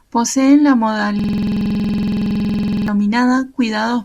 poseen la modalidad denominada Cuidados